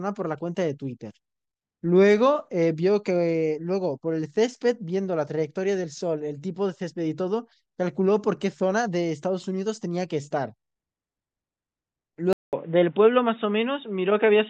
por la cuenta de Twitter. Luego eh, vio que, luego por el césped, viendo la trayectoria del sol, el tipo de césped y todo, calculó por qué zona de Estados Unidos tenía que estar. Luego, del pueblo más o menos, miró que había